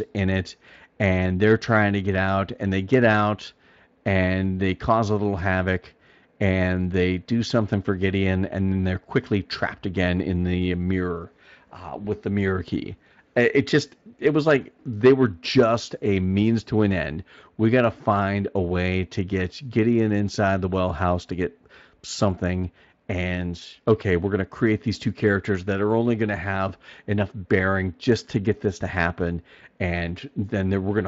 in it, and they're trying to get out, and they get out and they cause a little havoc and they do something for Gideon, and then they're quickly trapped again in the mirror uh, with the mirror key. It just, it was like they were just a means to an end. We got to find a way to get Gideon inside the well house to get something and okay, we're going to create these two characters that are only going to have enough bearing just to get this to happen, and then we're going to